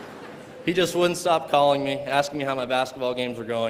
he just wouldn't stop calling me, asking me how my basketball games were going,